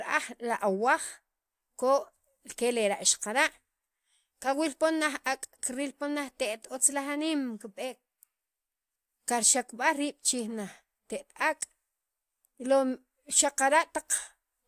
ra'aj la awaj k'o kelera' xaqara' kawiil pon laj ak' kiril pon te't otzlaj aniim kib'eek karxaktb''a' riib' chij laj te't ak xaqara' li